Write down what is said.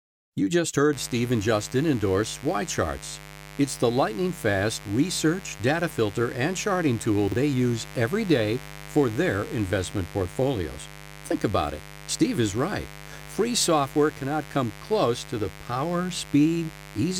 You just heard Steve and Justin endorse YCharts. It's the lightning fast research, data filter, and charting tool they use every day for their investment portfolios. Think about it. Steve is right. Free software cannot come close to the power, speed, ease